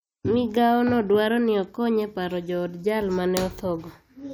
Migawo no dwaro ni okony e paro jood jal mane otho go